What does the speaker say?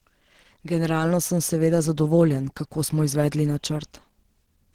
Generalno sem seveda zadovoljen, kako smo izvedli načrt.